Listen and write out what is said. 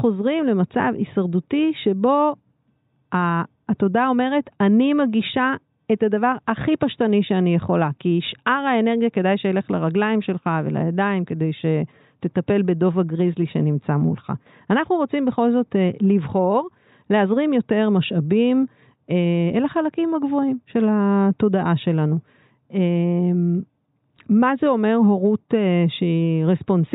חוזרים למצב הישרדותי שבו התודעה אומרת, אני מגישה את הדבר הכי פשטני שאני יכולה, כי שאר האנרגיה כדאי שילך לרגליים שלך ולידיים כדי שתטפל בדוב הגריזלי שנמצא מולך. אנחנו רוצים בכל זאת אה, לבחור. להזרים יותר משאבים אה, אל החלקים הגבוהים של התודעה שלנו. אה, מה זה אומר הורות אה, שהיא רספונסיבית,